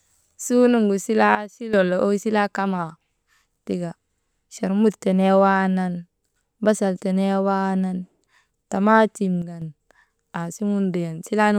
suu nuŋgu silaa sil wala ow silaa kamaa, tika charmut tenee waanan, basal tenee waanan, tamaatim kan aasuŋun ndriyan, silaa